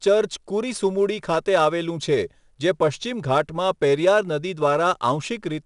church Kurisumudi ખાતે આવેલું છે, જે પશ્ચિમ ઘાટમાં પેરિયાર નદી દ્વારા આંશિક રીતે